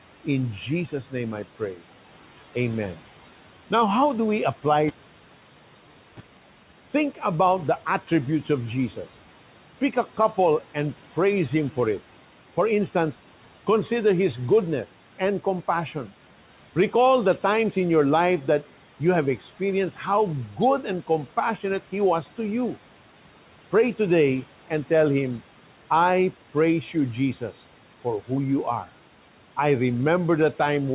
In Jesus' name I pray. Amen. Now, how do we apply Think about the attributes of Jesus. Pick a couple and praise Him for it. For instance, consider His goodness and compassion. Recall the times in your life that you have experienced how good and compassionate He was to you. Pray today and tell Him, I praise you, Jesus, for who you are. I remember the time